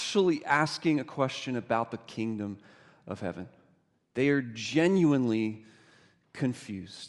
actually asking a question about the kingdom of heaven. They are genuinely confused.